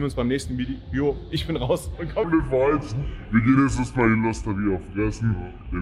wir uns beim nächsten Video. Ich bin raus und komplett verheizt. Wir gehen jetzt erstmal die Losterie auf fressen, denn